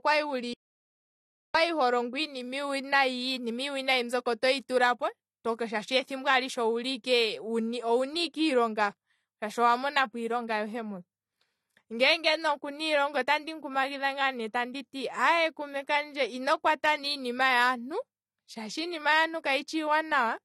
okwali holongo iinima iiwinayi, iinima iiwinayi mbyoka otoyi tulapo, shaashi ethimbo alishe owuna ike iilonga, owa monapo iilonga yohe, ngeenge okuna iilonga otandi mukumagidha ne tandi aye kuume kandje ino kwata ne iinima yaantu, shaashi iinima yaantu kayishi iiwanawa,